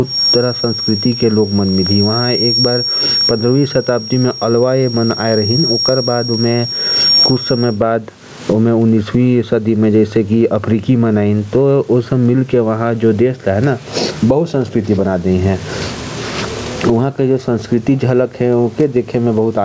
पंद्रहवीं शताब्दी में यूरोपीय लोग आए थे। कुछ समय बाद वहां अफ्रीकी लोग भी आए। इन्हीं सब का मिश्रण होकर वहां की संस्कृति बहुत समृद्ध हो गई है। लोग